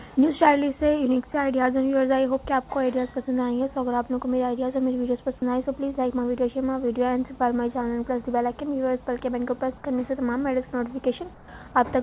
news stylish से unique से ideas and viewers I hope कि आपको आइडियाज़ पसंद आएंगे सो अगर आप लोगों को मेरे आइडियाज़ और मेरी वीडियोस पसंद आए so please like my video share my video and subscribe my channel plus the bell icon viewers bell के बैंक को प्रेस करने से तमाम वीडियोस की नोटिफिकेशन आप तक